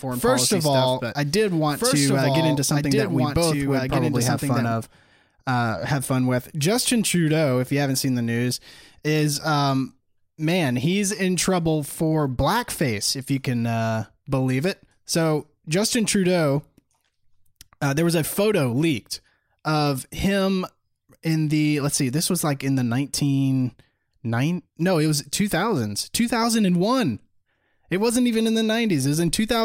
foreign policy stuff. But first of all, I did want to uh, get into something that we both would probably have fun of, uh, have fun with. Justin Trudeau, if you haven't seen the news, is um, man, he's in trouble for blackface, if you can uh, believe it. So Justin Trudeau, uh, there was a photo leaked of him in the let's see, this was like in the nineteen. 19- nine no it was 2000s 2001 it wasn't even in the 90s it was in